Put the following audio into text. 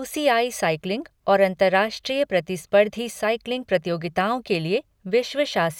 C I cycling और अंतर्राष्ट्रीय प्रतिस्पर्धी साइक्लिंग प्रतियोगिताओं के लिए विश्व शासी